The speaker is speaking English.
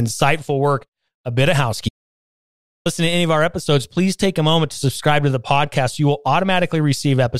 insightful work, a bit of housekeeping. listening to any of our episodes, please take a moment to subscribe to the podcast. You will automatically receive episode